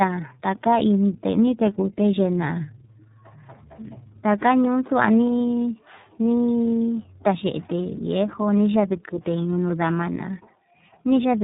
takaine tekue teyena, taka ñuun xuani nii tayete viejo niyanduku teñuna namana niyandukute